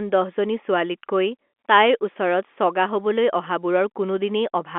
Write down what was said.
দহজনী ছোৱালীতকৈ তাইৰ ওচৰত চগা হবলৈ অহাবোৰৰ কোনোদিনেই অভাৱ